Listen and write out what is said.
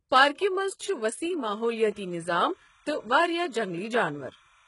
پاركہِ منز چھ وصیح ماحولیٲتی نِظام تہٕ واریاہ جَنٛگلی جانور ۔